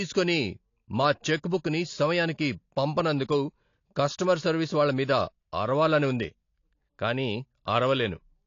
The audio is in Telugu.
తీస్కోని, మా చెక్బుక్ని సమయానికి పంపనందుకు కస్టమర్ సర్వీస్ వాళ్ళ మీద అరవాలని ఉంది కానీ అరవలేను.